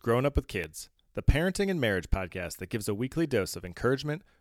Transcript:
Grown Up with Kids, the parenting and marriage podcast that gives a weekly dose of encouragement,